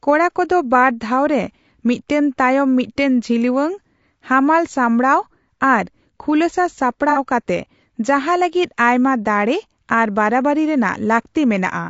ᱠᱚᱲᱟ ᱠᱚᱫᱚ ᱵᱟᱨ ᱫᱷᱟᱣᱨᱮ ᱢᱤᱫᱴᱟᱝ ᱛᱟᱭᱚᱢ ᱢᱤᱫᱴᱟᱝ ᱡᱷᱤᱞᱣᱟᱝ, ᱦᱟᱢᱟᱞ ᱥᱟᱢᱵᱽᱲᱟᱣ, ᱟᱨ ᱠᱷᱩᱞᱟᱹᱥᱟ ᱥᱟᱯᱲᱟᱣ ᱠᱟᱛᱮ ᱡᱟᱦᱟ ᱞᱟᱹᱜᱤᱫ ᱟᱭᱢᱟ ᱫᱟᱲᱮ ᱟᱨ ᱵᱟᱨᱟᱵᱟᱨᱤ ᱨᱮᱱᱟᱜ ᱞᱟᱠᱛᱤ ᱢᱮᱱᱟᱜᱼᱟ